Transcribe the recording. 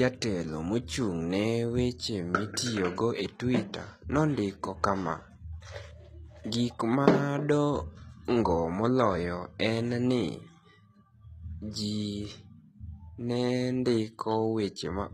jatelo mochunig'ni e weche mitiyogo e Twitter, nonidiko kama: "Gik madonigo moloyo eni nii, ji ni e nidiko weche ma